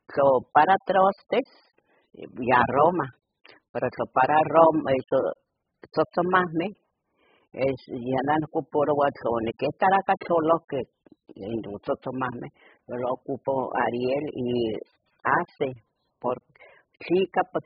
tla para traostes yeh roma, pero tla para rom eso tzotzomahmeh, es yeh neh nicuparoau tla niquita tlaraca tlolohqueh ino tzotzomahmeh, lo ocupo ariel y ace, por tlica, porque